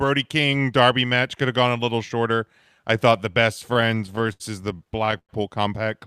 Brody King Darby match could have gone a little shorter. I thought the best friends versus the Blackpool Combat